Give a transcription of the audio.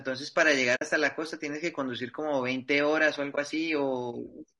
entonces para llegar hasta la costa tienes que conducir como 20 horas o algo así, o...